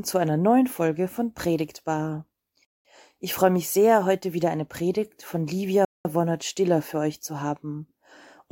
zu einer neuen Folge von Predigtbar. Ich freue mich sehr, heute wieder eine Predigt von Livia Wonnert Stiller für euch zu haben.